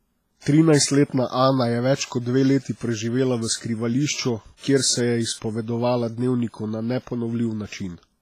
Trinajstletna Ana je več kot dve leti preživela v skrivališču, kjer se je izpovedovala dnevniku na neponovljiv način.